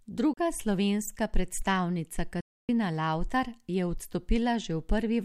Druga slovenska predstavnica Katarina Lavtar je odstopila že v prvi